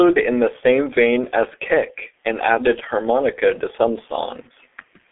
in the same vein as "Kick", and added harmonica to some songs.